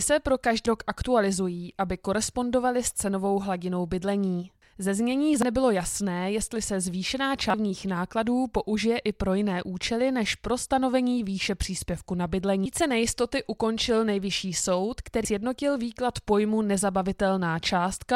se pro každý rok aktualizují, aby korespondovaly s cenovou hladinou bydlení. Ze změní nebylo jasné, jestli se zvýšená částka normativních nákladů použije i pro jiné účely než pro stanovení výše příspěvku na bydlení. Měsíce nejistoty ukončil nejvyšší soud, který sjednotil výklad pojmu nezabavitelná částka